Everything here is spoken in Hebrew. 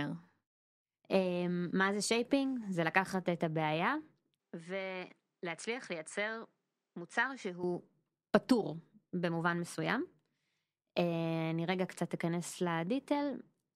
אמ, מה זה שייפינג? זה לקחת את הבעיה להצליח לייצר מוצר שהוא פטור במובן מסוים. אה, אני רגע קצת אכנס לדיטל.